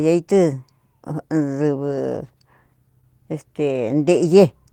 Kayeitü ndüvu este ende'eye.